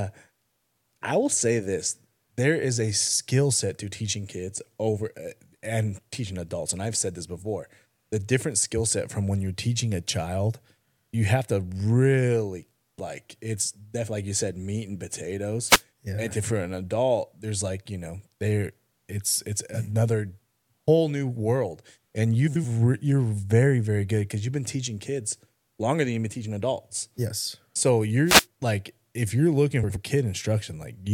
I will say this there is a skill set to teaching kids over uh, and teaching adults. And I've said this before the different skill set from when you're teaching a child, you have to really like it's definitely like you said, meat and potatoes. Yeah. And for an adult, there's like, you know, there it's it's another whole new world and you've re- you're very very good because you've been teaching kids longer than you've been teaching adults. Yes. So you're like, if you're looking for kid instruction, like